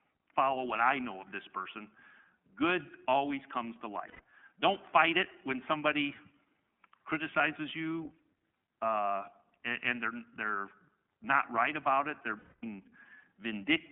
follow what I know of this person. Good always comes to light. Don't fight it when somebody criticizes you uh, and they're, they're not right about it, they're being vindictive